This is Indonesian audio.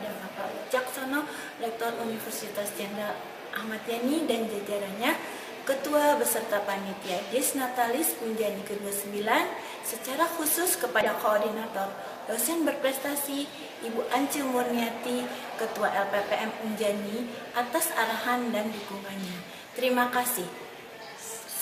Bapak Jaksono, Rektor Universitas Jenderal Ahmad Yani dan jajarannya, Ketua beserta panitia Des Natalis Punjani ke-29 secara khusus kepada koordinator dosen berprestasi Ibu Ance Murniati Ketua LPPM Unjani atas arahan dan dukungannya. Terima kasih.